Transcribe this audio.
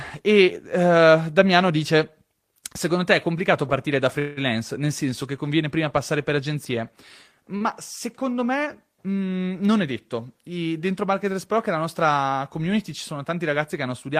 E uh, Damiano dice: Secondo te è complicato partire da freelance, nel senso che conviene prima passare per agenzie? Ma secondo me Mm, non è detto. I, dentro Marketers Pro, che è la nostra community, ci sono tanti ragazzi che hanno